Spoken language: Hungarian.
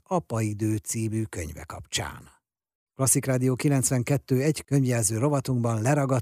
Apaidő című könyve kapcsán. Klasszik Rádió 92 egy könyvjelző rovatunkban leragadtunk